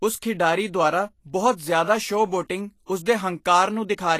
ਉਸ ਖਿਡਾਰੀ ਦੁਆਰਾ ਬਹੁਤ ਜ਼ਿਆਦਾ ਸ਼ੋਅਬੋਟਿੰਗ ਉਸਦੇ ਹੰਕਾਰ ਨੂੰ ਦਿਖਾ